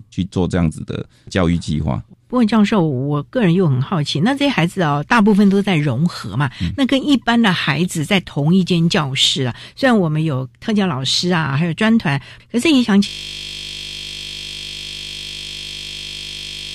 去做这样子的教育计划。不过教授，我个人又很好奇，那这些孩子哦，大部分都在融合嘛，那跟一般的孩子在同一间教室啊。虽然我们有特教老师啊，还有专团，可是也想请